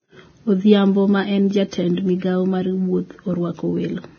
Odhiambo ma en ja tend migao mar wuoth oruako welo